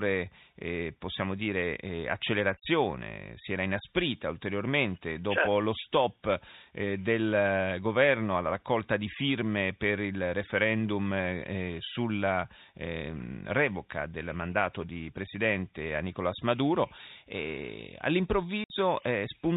eh, possiamo dire, eh, accelerazione, si era inasprita ulteriormente dopo certo. lo stop eh, del governo alla raccolta di firme per il referendum sulla ehm, revoca del mandato di presidente a Nicolas Maduro eh, all'improvviso è